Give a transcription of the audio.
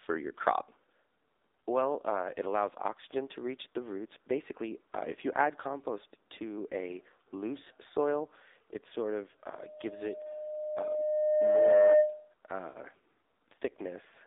for your crop well, uh, it allows oxygen to reach the roots. Basically, uh, if you add compost to a loose soil, it sort of uh, gives it uh, more uh, thickness.